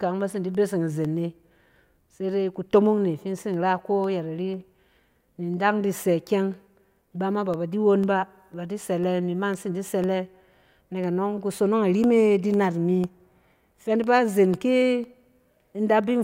kamang bat sin di beseng izen ne. sai dai kutomong ne fin tsin ra ko ayɛt ari ni in dang di sɛ kyɛng. Iba ma b aba di won ba, ba di sɛlɛ, imi ma in tsin di sɛlɛ. Nek anↄng kusonong ai me di nat imi. fɛ nib a, izen ke-in da bin